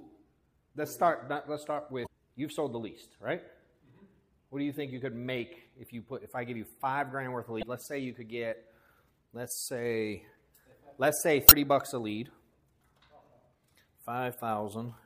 Let's start, let's start with you've sold the least, right? What do you think you could make if you put if I give you five grand worth of lead? Let's say you could get, let's say, let's say thirty bucks a lead. Five thousand